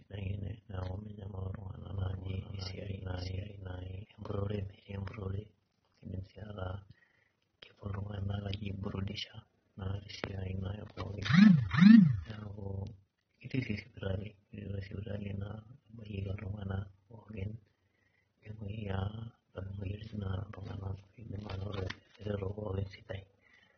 sidain oleng ene niaku minyamal naaji oltungani amu metii empurore kedim sii naaji ltunganak ashom aaiji burudisha[cs[ niaku ketii si sipitali naa naingorieki ltunganak pooki nepuoi naa aingorr moyiaritin naata ltunganak eidimayu naa keiteru pooki sidai